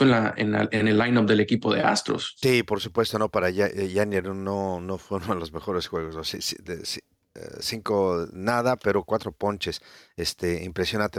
en, la, en, el lineup del equipo de Astros. Sí, por supuesto, no para eh, Jainer no no los mejores juegos. sí, cinco nada, pero cuatro ponches este, impresionante,